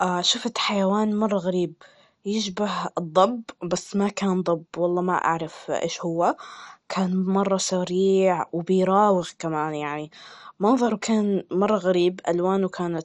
شفت حيوان مرة غريب, يشبه الضب, بس ما كان ضب, والله ما أعرف إيش هوا, كان مرة سريييع, وبيراوغ كمان, يعني منظره كان مرة غريب, ألوانه كانت